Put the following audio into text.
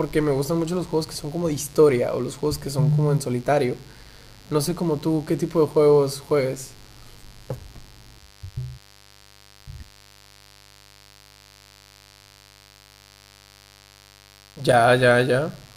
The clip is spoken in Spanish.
porque me gustan mucho los juegos que son como de historia o los juegos que son como en solitario. No sé como tú qué tipo de juegos juegues. Ya, ya, ya.